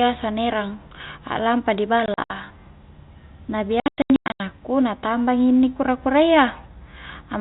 biasa na erang, aklampa di balla a, na biasa inni anakku na tambang inni kura-kura iya,